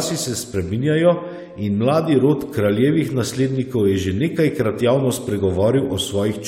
se spreminjajo in mladi rod kraljevih naslednikov je že nekajkrat javno spregovoril o svojih